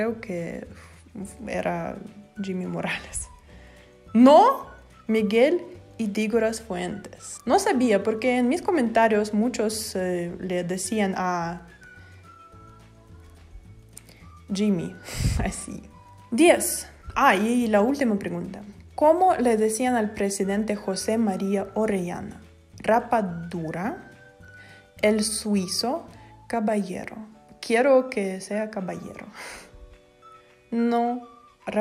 creo que era Jimmy Morales. ¿No? Miguel y Dígoras Fuentes. No sabía porque en mis comentarios muchos eh, le decían a Jimmy, así. 10. Ah, y la última pregunta. ¿Cómo le decían al presidente José María Orellana? Rapadura, el suizo, caballero. Quiero que sea caballero. No,